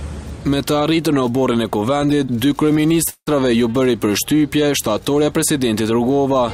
Me të arritë në oborin e kovendit, dy kreministrave ju bëri për shtypje shtatorja presidentit Rugova.